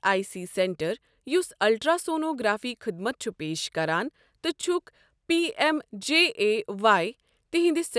I C centre یُس ultrasonography خدمت چھُ پیش کران تہٕ چھُکھ P M J A Y تِہنٛدِ